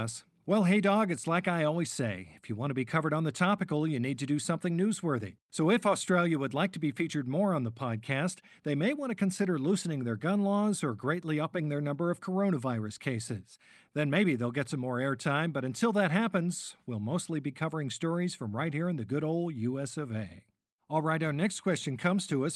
us. Well, hey dog, it's like I always say if you want to be covered on the topical, you need to do something newsworthy. So if Australia would like to be featured more on the podcast, they may want to consider loosening their gun laws or greatly upping their number of coronavirus cases. Then maybe they'll get some more airtime, but until that happens, we'll mostly be covering stories from right here in the good old US of A. All right, our next question comes to us